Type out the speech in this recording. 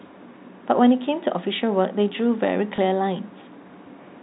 but when it came to official work they drew very clear lines